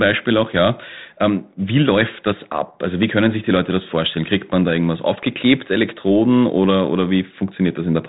Beispiel auch, ja. Ähm, wie läuft das ab? Also wie können sich die Leute das vorstellen? Kriegt man da irgendwas aufgeklebt, Elektroden oder, oder wie funktioniert das in der